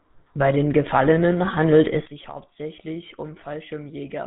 Bei den Gefallenen handelt es sich hauptsächlich um Fallschirmjäger